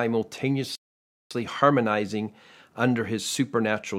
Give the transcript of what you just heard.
simultaneously harmonizing under his supernatural